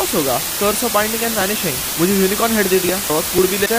होगा curse of binding and vanishing मुझे unicorn head दे दिया बहुत फूड भी ले लेते